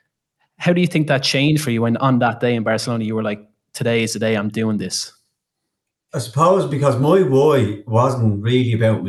How do you think that changed for you when on that day in Barcelona you were like, today is the day I'm doing this? I suppose because my why wasn't really about